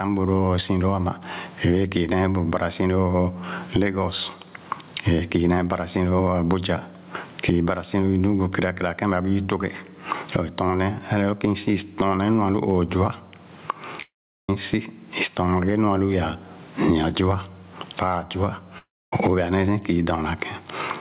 tam bu lo͂o͂ si lo͂o͂ ama; iye͂e͂ kii nee bu ba͂ra͂ si lo͂o͂ Lagos; i ye͂e͂ bara͂ si lo͂o͂ Abuja kii nee bara͂ si lo͂o͂ Enugu, kèra kèra ke͂n ba͂ ha'́e tuǵe sah i tɔ͂ɔ͂n nee. Ere lo͂o͂ ke͂n i'si tɔɔn nee nu a'lu o͂o͂h zua. ke͂n i'si i tɔɔn nee nu a'lu yaa nyi-a zua, taa zua, o'obea nee si kii dɔɔna ke͂n,